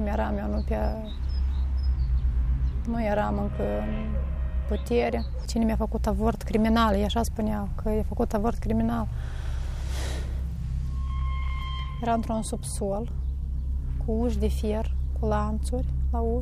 eram eu, nu, pe... nu eram încă în putere. Cine mi-a făcut avort criminal, e așa spunea, că e a făcut avort criminal. Era într-un subsol, cu uși de fier, cu lanțuri la uși